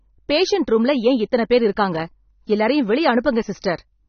Patient ரூம்ல ஏன் இத்தன பேரு இருக்காங்க? எல்லாரையும் வெளிய அனுப்புங்க சிஸ்டர்.